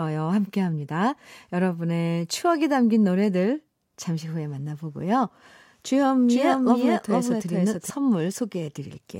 함께 합니다. 여러분의 추억이 담긴 노래들 잠시 후에 만나보고요. 주현미의 러브레터에서 드리는 선물 소개해 드릴게요.